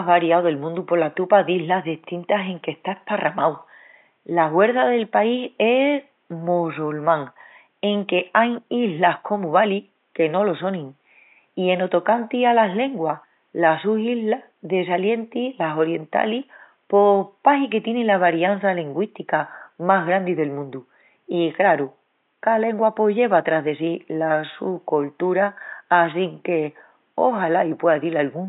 variau del mundu pola tupa d’islas destintas en qu’está esparramau. La huerça del país es mossulmán enque ain islas comu Bali que no lo sonin. I eno tocanti alas lenguas, las sus islas de salienti, las orentalis, pos pahi que tienin la variança lengüística más grandi del mundu i, craru, ca lengua pos lleva tras de sí la su coltura assínque axolá i puea dil angún